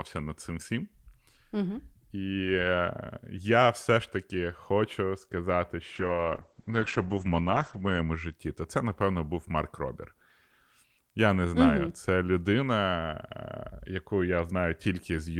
над цим всім. Угу. І е, я все ж таки хочу сказати, що ну, якщо був монах в моєму житті, то це, напевно, був Марк Робер. Я не знаю. mm Це людина, е, яку я знаю тільки з